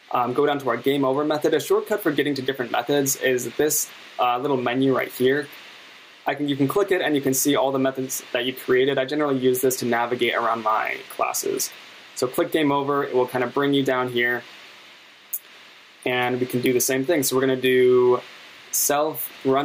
um, go down to our game over method. A shortcut for getting to different methods is this uh, little menu right here. I can, you can click it and you can see all the methods that you created. I generally use this to navigate around my classes. So click game over, it will kind of bring you down here and we can do the same thing. So we're gonna do self run